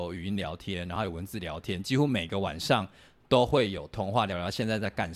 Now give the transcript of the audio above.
语音聊天，然后有文字聊天，几乎每个晚上都会有通话聊聊现在在干